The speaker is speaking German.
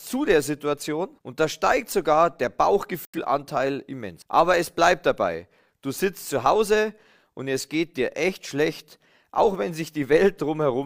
zu der Situation und da steigt sogar der Bauchgefühlanteil immens. Aber es bleibt dabei. Du sitzt zu Hause und es geht dir echt schlecht, auch wenn sich die Welt drumherum